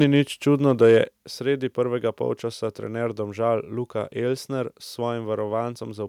ni prav nič čudno, da je sredi prvega polčasa trener Domžal Luka Elsner svojim varovancem